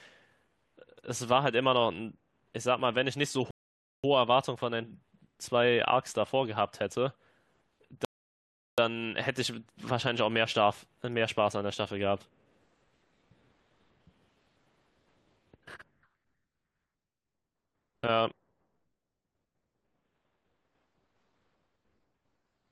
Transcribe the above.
es war halt immer noch, ein- ich sag mal, wenn ich nicht so hohe Erwartungen von den zwei Arcs davor gehabt hätte, dann hätte ich wahrscheinlich auch mehr, Starf, mehr Spaß an der Staffel gehabt. Ja,